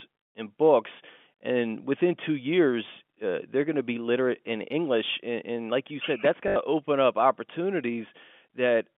and books. And within two years, uh, they're going to be literate in English. And, and like you said, that's going to open up opportunities that